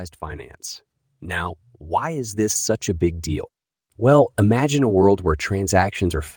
finance. Now, why is this such a big deal? Well, imagine a world where transactions are